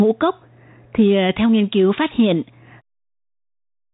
ngũ cốc. Thì ờ, theo nghiên cứu phát hiện, gạo mầm bị ờ, nắng